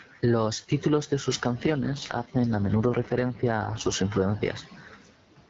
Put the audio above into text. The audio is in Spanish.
Los títulos de sus canciones hacen a menudo referencia a sus influencias.